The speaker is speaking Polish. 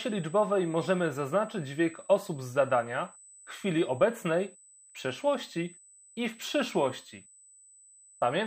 liczbowej możemy zaznaczyć wiek osób z zadania w chwili obecnej, w przeszłości i w przyszłości.